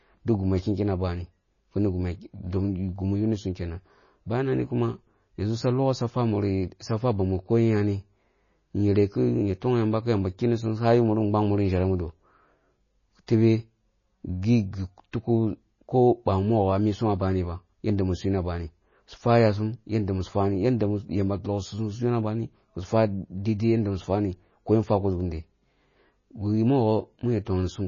duk gima ya kyen kyeneh ah bani ni gumu yunisum kenang bamarò kuma suya loghi swa fwa muri, swa fwa bami koyen yanì yere kin ki tong yamba ki yamba yakkim sum kemisan su hayi muri gbanh muri nʒereh mido tebe gi tuku ko bami mogho ah misum ab bami ba, yalla musu yuna bani su fwa yasum yadda musu fwani yadda yamba loksisum su yuna bani kisu fwa daidai yadda musu fwani koyen fwa ku zugunde. Gi mogho min ya tongni sum